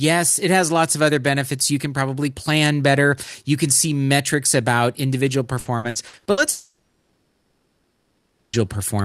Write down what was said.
Yes, it has lots of other benefits. You can probably plan better. You can see metrics about individual performance. But let's performance.